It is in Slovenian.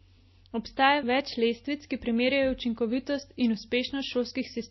Obstaja več lestvic, ki primerjajo učinkovitost in uspešnost šolskih